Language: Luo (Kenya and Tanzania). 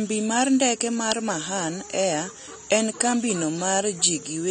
mar ndeke mar Mahan air en kambino mar ji